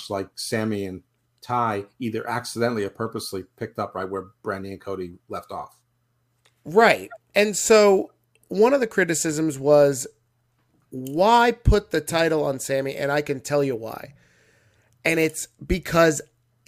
like Sammy and Ty either accidentally or purposely picked up right where Brandi and Cody left off. Right. And so one of the criticisms was why put the title on Sammy? And I can tell you why and it's because